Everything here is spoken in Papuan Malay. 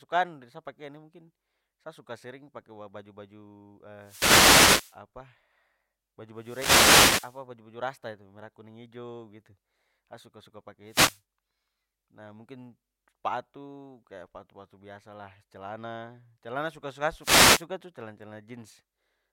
kesukaan dari sa pakaian e, mungkin sa suka sering pake baju-baju apa baju-baju reggae apa baju-baju rasta itu, merah kuning ijo begitu, sa suka-suka pake itu. Nah mungkin sepatu, kaya sepatu-sepatu biasalah. Celana, celana suka sa paling suka tu celana-celana jeans,